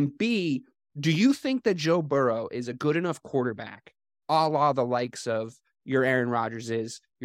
And B, do you think that Joe Burrow is a good enough quarterback, a la the likes of your Aaron Rodgers is,